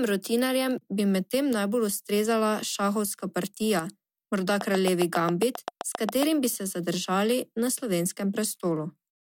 rutinerjem bi medtem najbolj ustrezala šahovska partija, morda kraljevi gambit, s katerim bi se zadržali na slovenskem prestolu.